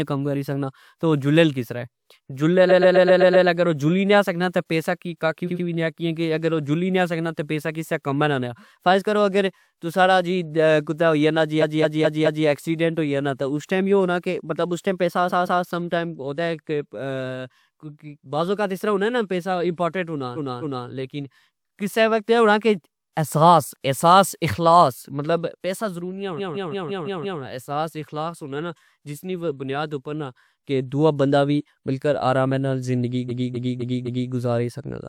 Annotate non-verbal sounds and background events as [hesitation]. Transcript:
کم نی کری سکنا تہ او جلیل کسلہ اگر او جلی نا سکنا تہ پیسا ککھ وی نی آ کیا کہ اگر او جلی نا سکنا تہ پیسا کسہ کمہ نانیا فرض کرو کہ تسا نا جی کدرہ ہوئی جانا جی ایکسیڈینٹ ہوئی جانا اسٹئم یو ہانا کہ پیسا سم ٹائم ہوتا، [hesitation] بعذاوقات اسرہ ہونا نا پیسا امپورٹینٹ ہونا لیکن کسہ وقت اہہ ہونا کہ احساس ،احساس ،احلاس پیسا ضروری نی ہونا اخساس احلاس ضروری ہونا جس نی بنیاد اپر دؤا بندا وی زندگی گزاری سکنا